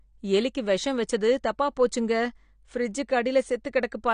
எலிக்கு விஷம் வெச்சது தப்பா போச்சுங்க, ஃபிரிட்ஜ்க்கு அடியில செத்துக் கெடக்குப்